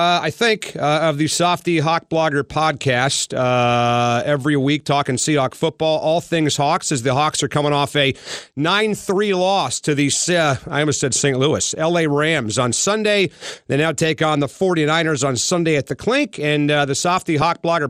uh, I think, uh, of the Softy Hawk Blogger podcast. Uh, every week, talking Seahawk football, all things Hawks, as the Hawks are coming off a 9 3 loss to the, uh, I almost said St. Louis, LA Rams on Sunday. They now take on the 49ers on Sunday at the Clink, and uh, the Softy Hawk Blogger